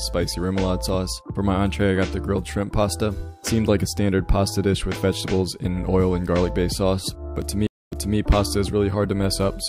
spicy remoulade sauce. For my entree, I got the grilled shrimp pasta. It seemed like a standard pasta dish with vegetables in an oil and garlic based sauce. But to me, pasta is really hard to mess up,